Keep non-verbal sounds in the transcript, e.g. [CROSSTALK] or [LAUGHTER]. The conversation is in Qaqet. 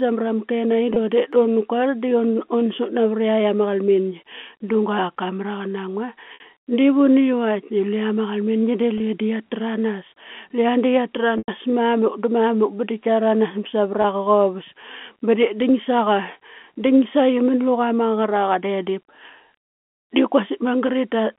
samara ma kenaqi dundet duna kuarl di una un sut navaraqiak ama qalmingi. Da guak ka mraqan aa ngua div uni yivaitk i luqia ma qalmingi de luqe da qia tranas. Luqia de qia tranas mamuk da mamuk ba diip kia ranas ba savaraqak uvas [UNINTELLIGIBLE] ba diip ding saqi man luqa ma qaqaraqa de diip de kuasik magat ip ta,